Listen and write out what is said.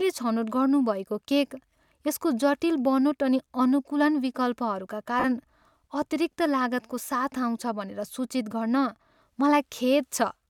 छनोट गर्नुभएको केक यसको जटिल बनोट अनि अनुकूलन विकल्पहरूका कारण अतिरिक्त लागतको साथ आउँछ भनेर सूचित गर्न मलाई खेद छ।